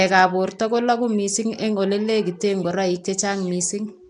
Sirekab borto koloku mising eng' olenegiten ngoroik chechang mising